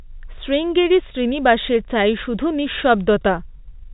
শ্রীঙ্গেরি শ্রীনিবাসের চাই শুধু নিঃশব্দতা।